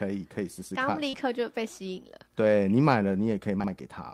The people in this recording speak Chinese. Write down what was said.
可以可以试试看。立刻就被吸引了。对你买了，你也可以卖给他。